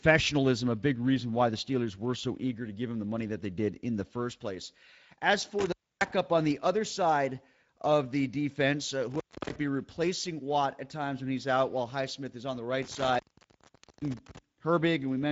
professionalism a big reason why the Steelers were so eager to give him the money that they did in the first place. As for backup on the other side of the defense, uh, be replacing Watt at times when he's out while Highsmith is on the right Herbig and we